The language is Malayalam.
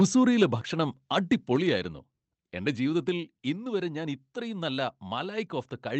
മുസ്സൂറിയിലെ ഭക്ഷണം അടിപൊളിയായിരുന്നു . എന്റെ ജീവിതത്തിൽ ഇന്നുവരെ ഞാൻ ഇത്രയും നല്ല മലായ് കോഫ്ത